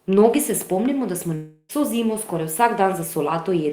Mnogi se spomnimo, da smo vso zimo skoraj vsak dan za solato